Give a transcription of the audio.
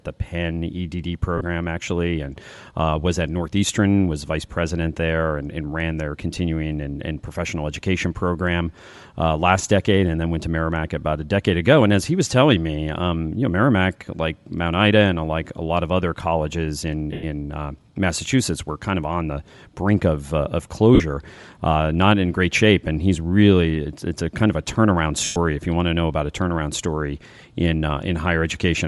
the Penn EDD program actually, and uh, was at Northeastern, was vice president there, and, and ran their continuing and, and professional education program uh, last decade, and then went to Merrimack about a decade ago. And as he was telling me, um, you know, Merrimack, like Mount Ida, and uh, like a lot of other colleges in in uh, Massachusetts were kind of on the brink of, uh, of closure, uh, not in great shape. And he's really, it's, it's, a kind of a turnaround story. If you want to know about a turnaround story in, uh, in higher education,